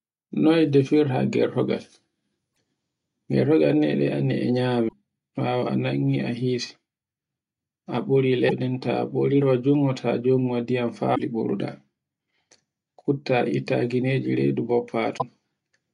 Noy defeite gerogal. Gerogal ni e anndi e nyame, ɓawo a nangi a hirsi, a ɓuri den ta buriro jungo ta jomu ndiyan ta wuli ɓurduda. Kuttadi, itta gineje redu bo faa